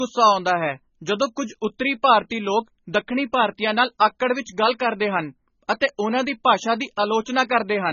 ਗੁੱਸਾ ਆਉਂਦਾ ਹੈ ਜਦੋਂ ਕੁਝ ਉੱਤਰੀ ਭਾਰਤੀ ਲੋਕ ਦੱਖਣੀ ਭਾਰਤੀਆਂ ਨਾਲ ਆਕੜ ਵਿੱਚ ਗੱਲ ਕਰਦੇ ਹਨ ਅਤੇ ਉਹਨਾਂ ਦੀ ਭਾਸ਼ਾ ਦੀ ਆਲੋਚਨਾ ਕਰਦੇ ਹਨ।